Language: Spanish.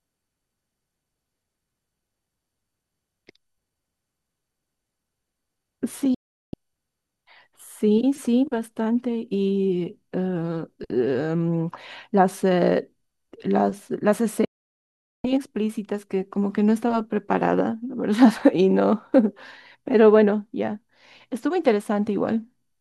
Sí. Sí, sí, bastante. Y eh, em, las, eh, las, las escenas, muy explícitas que como que no estaba preparada, la verdad, y no. Pero bueno, ya. Estuvo interesante igual.